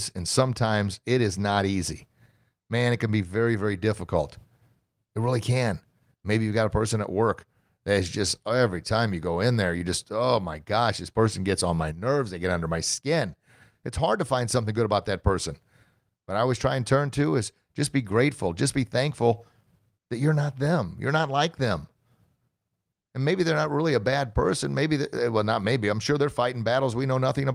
and sometimes it is not easy. Man, it can be very, very difficult. It really can. Maybe you've got a person at work it's just oh, every time you go in there, you just, oh my gosh, this person gets on my nerves. They get under my skin. It's hard to find something good about that person. But I always try and turn to is just be grateful, just be thankful that you're not them. You're not like them. And maybe they're not really a bad person. Maybe, eh, well, not maybe. I'm sure they're fighting battles we know nothing